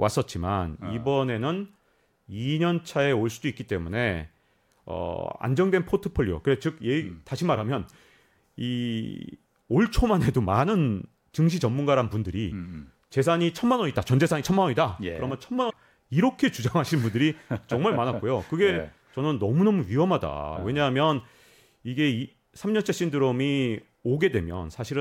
왔었지만 네. 이번에는 2년차에 올 수도 있기 때문에 어, 안정된 포트폴리오, 그래 즉 예, 음. 다시 말하면 이 올 초만 해도 많은 증시 전문가란 분들이 음. 음. 재산이 천만 원 있다. 전 재산이 천만 원이다. 예. 그러면 천만 이렇게 주장하시는 분들이 정말 많았고요. 그게 예. 저는 너무너무 위험하다. 아. 왜냐하면 이게 이 3년째 신드롬이 오게 되면 사실은